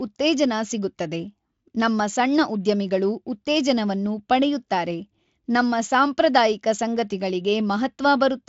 ಉತ್ತೇಜನ ಸಿಗುತ್ತದೆ ನಮ್ಮ ಸಣ್ಣ ಉದ್ಯಮಿಗಳು ಉತ್ತೇಜನವನ್ನು ಪಡೆಯುತ್ತಾರೆ ನಮ್ಮ ಸಾಂಪ್ರದಾಯಿಕ ಸಂಗತಿಗಳಿಗೆ ಮಹತ್ವ ಬರುತ್ತದೆ.